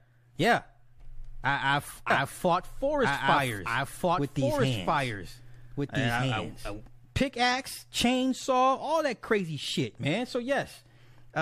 yeah. I, I've, I've fought forest fires with these hands. I, I, I, pickaxe, chainsaw, all that crazy shit, man. So yes,